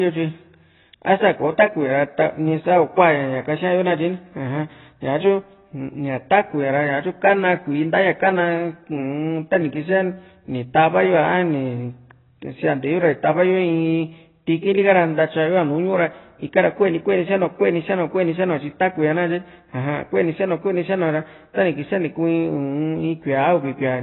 yo tyi a´sa ko takuña ra ni sa u´kuaña ñá kasíayo nakatye ni aja ñatyo ña taku ña´ra ña tyo ka´na kui´i nta´a ña ka´na uu-n tani kisía ni tava yo a ni siante yo ra ni tava yo in tikili kara ntatya yo nú ñu´ù ikara kueni kueni sianu kueni sianu kueni sianu´a tyi taku ña nkatye ni ja kueni sianuá kueni sainu´a ra tani kisia nu ku in kuía a uvi kuía ra